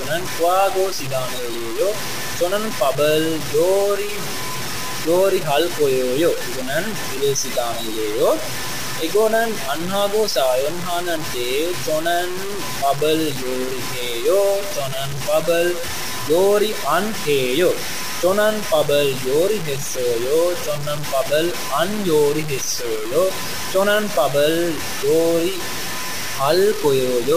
이거는 과거 시간을 해요. 저는 밥을 요리 요리할 거예요. 이거는 미래 시간을 해요. 이거는 안하고 사연하는 때 저는 밥을 요리해요. 저는 밥을 요리 안 해요. 조난 밥을 요리했어요. 조난 파벌 안 요리했어요. 조난 파벌 요리 할 거예요.